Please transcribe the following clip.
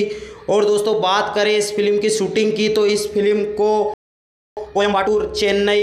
और दोस्तों बात करें इस फिल्म की शूटिंग की तो इस फिल्म को कोयम्बाटूर चेन्नई